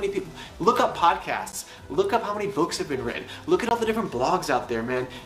people. Look up podcasts. Look up how many books have been written. Look at all the different blogs out there, man.